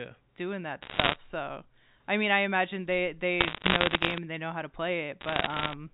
Yeah. Doing that stuff. So, I mean, I imagine they they know the game and they know how to play it. But um,